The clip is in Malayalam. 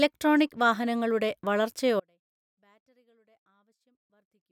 ഇലക്‌ട്രോണിക് വാഹനങ്ങളുടെ വളർച്ചയോടെ